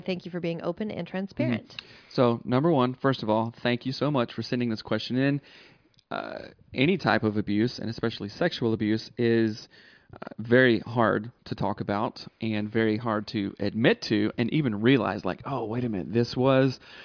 Thank you for being open and transparent. Mm-hmm. So, number one, first of all, thank you so much for sending this question in. Uh, any type of abuse, and especially sexual abuse, is very hard to talk about and very hard to admit to and even realize like oh wait a minute this was